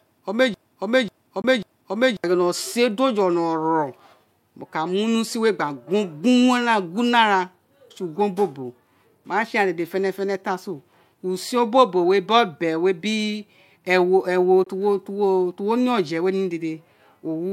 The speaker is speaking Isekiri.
jolo se do jolo ro wo ka mu ni usin gba gun gun na ra gun ara owun re se egun obobo usin obobo we biri obe we biri ewo ti wo ne oje we ni dede owu